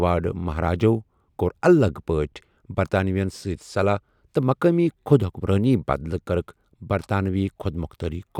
مہاراجو كور الگ پٲٹھۍ برطانوین سۭتۍ صلاح تہٕ مقامی خو٘د حكمرٲنی بدلہٕ كرٕكھ برطانوی خو٘د موختٲری